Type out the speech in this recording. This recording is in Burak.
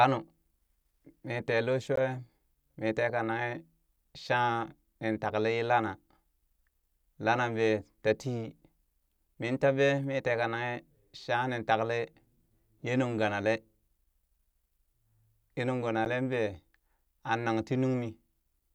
kano, mii tee looshuwa mii tee kaa nanghe shanha nin takalee ye lana ye lanan vee tatii mi taa vee mi teka nanghe shankanin takalee yee nung ganalee yee nung ganalee vee an nang ti nuŋ min